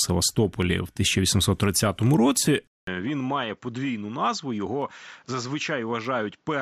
Севастополі в 1830 році, е, він має подвійну назву. Його зазвичай вважають